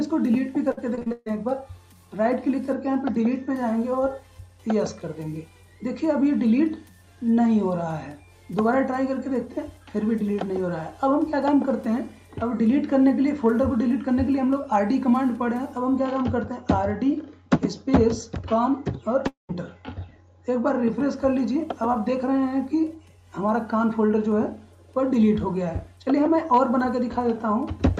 इसको डिलीट भी करके देख लेते हैं एक बार राइट क्लिक करके यहाँ पे डिलीट पे जाएंगे और यस कर देंगे देखिए अब ये डिलीट नहीं हो रहा है दोबारा ट्राई करके देखते हैं फिर भी डिलीट नहीं हो रहा है अब हम क्या काम करते हैं अब डिलीट करने के लिए फोल्डर को डिलीट करने के लिए हम लोग आर डी कमांड पढ़े हैं अब हम क्या काम करते हैं आर डी स्पेस कॉन और इंटर एक बार रिफ्रेश कर लीजिए अब आप देख रहे हैं कि हमारा कान फोल्डर जो है वह डिलीट हो गया है चलिए मैं और बना के दिखा देता हूँ